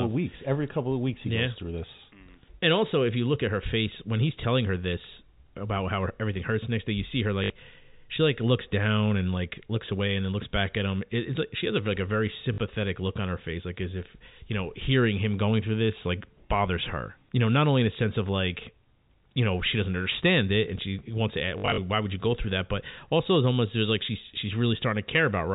of weeks. Every couple of weeks he yeah. goes through this. Mm and also if you look at her face when he's telling her this about how everything hurts next day, you see her like she like looks down and like looks away and then looks back at him. It, it's like she has a, like a very sympathetic look on her face, like as if you know hearing him going through this like bothers her. You know, not only in a sense of like you know she doesn't understand it and she wants to add, why why would you go through that but also it's almost there's like she's she's really starting to care about